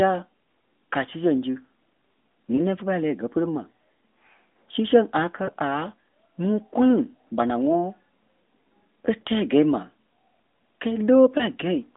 dia ká sii sɛŋ si ɣeniɛi fé pâi lɛ́ɛ kɛ́ pere ma. Sii sɛŋ a kɛ́ a nuu gɔ̃liŋ kpanaŋɔɔ é tɛɛ gɛ̂i ma, kɛɛ lé ɓe gɛ̂i